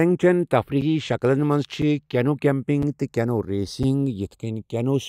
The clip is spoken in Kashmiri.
چٮ۪ن تفریٖحی شکلن منٛز چھِ کینو کیمپنگ تہٕ کینو ریسنگ یِتھ کٔنۍ کینو